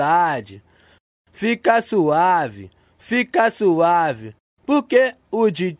vontade. Fica suave, fica suave, porque o